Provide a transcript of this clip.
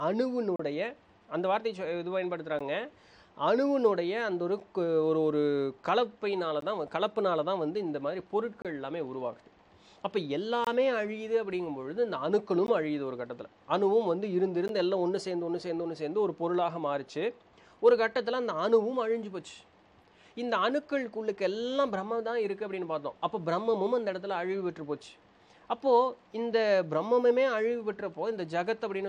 அணுவினுடைய அந்த வார்த்தை இது பயன்படுத்துகிறாங்க அணுவனுடைய அந்த ஒரு ஒரு ஒரு கலப்பைனால தான் கலப்புனால தான் வந்து இந்த மாதிரி பொருட்கள் எல்லாமே உருவாகுது அப்போ எல்லாமே அழியுது அப்படிங்கும் பொழுது இந்த அணுக்களும் அழியுது ஒரு கட்டத்தில் அணுவும் வந்து இருந்திருந்து எல்லாம் ஒன்று சேர்ந்து ஒன்று சேர்ந்து ஒன்று சேர்ந்து ஒரு பொருளாக மாறிச்சு ஒரு கட்டத்தில் அந்த அணுவும் அழிஞ்சு போச்சு இந்த அணுக்களுக்குள்ளுக்கு எல்லாம் பிரம்மம் தான் இருக்குது அப்படின்னு பார்த்தோம் அப்போ பிரம்மமும் அந்த இடத்துல அழிவு பெற்று போச்சு அப்போது இந்த பிரம்மமுமே அழிவு பெற்றப்போ இந்த ஜகத் அப்படின்னு